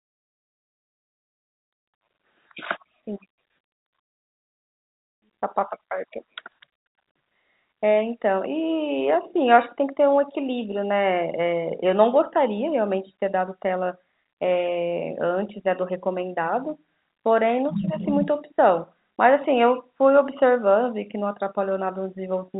Sim, sapato à É, então, e assim, eu acho que tem que ter um equilíbrio, né? É, eu não gostaria realmente de ter dado tela é, antes, né, do recomendado, porém não tive assim muita opção. Mas assim, eu fui observando, vi que não atrapalhou nada no desenvolvimento